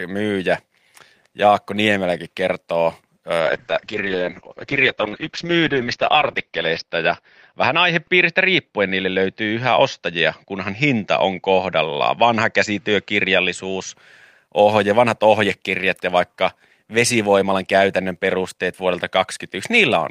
myyjä Jaakko Niemeläkin kertoo – että kirjojen, kirjat on yksi myydyimmistä artikkeleista ja vähän aihepiiristä riippuen niille löytyy yhä ostajia, kunhan hinta on kohdallaan. Vanha käsityökirjallisuus, ohje, vanhat ohjekirjat ja vaikka vesivoimalan käytännön perusteet vuodelta 2021, niillä on